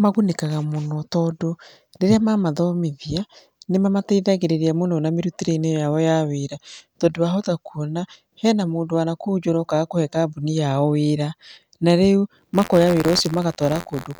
Magunĩkaga mũno tondũ rĩrĩa mamathomithia, nĩ mamateithagĩrĩria mũno na mĩrutĩre-inĩ yao ya wĩra. Tondũ wahota kuona hena mũndũ wa kũu nja ũrokaga kũhe kambuni yao wĩra, na rĩu makoya wĩra ũcio magatũara kũndũ